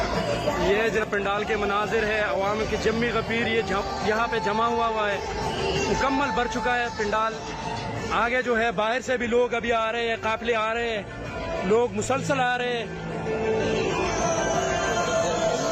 ये जो पंडाल के मनाजिर है अवाम की जमी गपीर ये यहाँ पे जमा हुआ हुआ है मुकम्मल भर चुका है पंडाल आगे जो है बाहर से भी लोग अभी आ रहे हैं काफिले आ रहे हैं लोग मुसलसल आ रहे हैं